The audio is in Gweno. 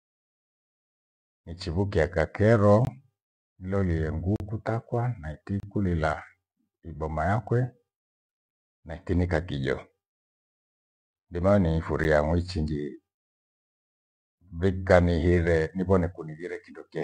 Nichivukia Kakero nilolie nguku takwa na iti kulela iboma yakwe na itineka kijo. Ndimayo niifurie amu ichinjii, mrika nihire nivone kunighire kindo